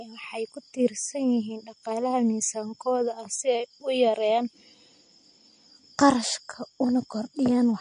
waxay ku tiirsan yihiin dhaqaalaha miisaankooda si ay u yareeyaan kharashka una kordhiyaan wax